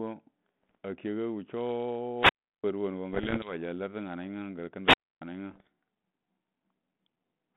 ake gagu choot borguwango ngalle nubaly larətə nganai nga ngərə kəndaram nganai nga